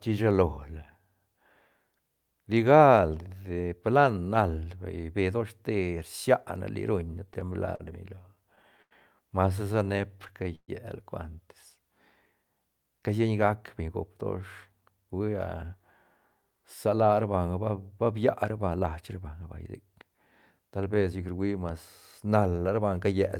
chishi lola tigal di de plan nal vay bee doshte rsiane li ruñ ne templar nia lo masa sa neep callela cuantis casieñ gac beñ gop dosh huia salara banga ba- ba bia ra banga lach ra banga vay sic tal ves chic ruia vay mas nal la ra banga ca lle